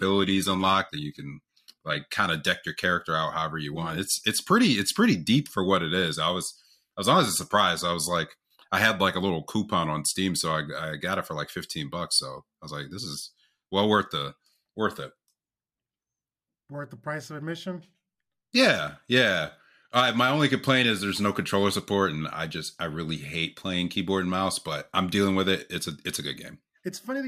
abilities unlocked that you can like kind of deck your character out however you want. Mm-hmm. It's it's pretty it's pretty deep for what it is. I was I was honestly surprised. I was like I had like a little coupon on Steam, so I, I got it for like fifteen bucks. So I was like, this is well worth the worth it. Worth the price of admission. Yeah, yeah my only complaint is there's no controller support, and I just I really hate playing keyboard and mouse. But I'm dealing with it. It's a it's a good game. It's funny that